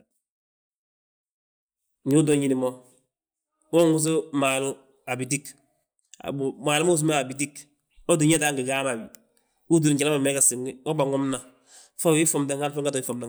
Ndu uto ñín mo, wo nwúsi maalu, a bitig, maalu uwúsim be a bitig, utin wéeti han gi uu ttúr njali ma bimegesin wi, wo bânwomna. Fo wii ffomten hal fo ngette wii ffomten